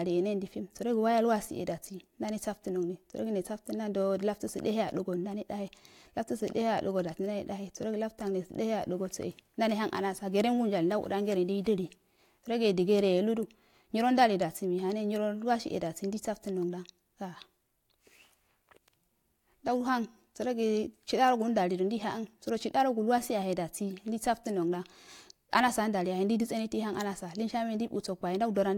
eh ndenendu fillu surogi waya nowasi eh dasi nde nesafttun nogune surogi nesafttun nandogi jaftusu dehey adugo jo ndere jahey aduguttse ndene hu anaga gerengu ndelu ndawujudan gore ndidulu sirogi edugese eludo niro nduwaiu dasi mihun niro nuwasi eeh dasi ndisafttum nogan ahh ndawahann jirogi chidarogu nduwaludo ndihhan jirogi chidaragu ilwatsi yayeh dasi ndisafttum nogudan anasa ndalu yayeh ndidise nditeha uur anasa leshame ndibussoye ndawjojalu